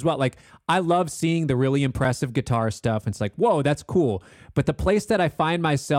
well. Like I love seeing the really impressive guitar stuff. It's like, whoa, that's cool. But the place that I find myself